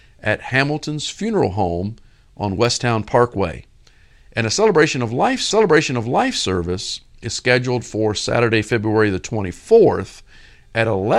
at Hamilton's Funeral Home on Westown Parkway. And a celebration of life service is scheduled for Saturday, February the 24th at